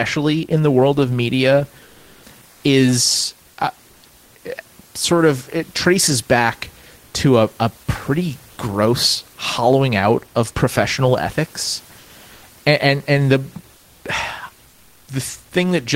especially in the world of media, is uh, sort of it traces back to a, a pretty gross hollowing out of professional ethics. And, and, and the the thing that